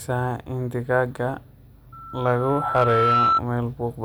in digaagga lagu xareeyo meelo buuq